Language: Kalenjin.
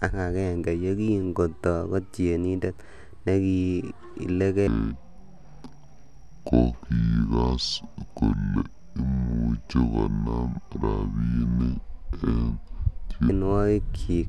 ak agenge, yekin koto kotienindet nekilegei, kokigas kole imuch konam rabinik en tienwogikyik